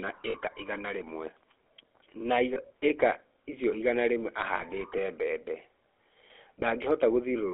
ena ĩka igana rĩmwe na ĩka icio igana rĩmwe ahandĩte mbembe. Ndangĩhota gũthiũrũrũka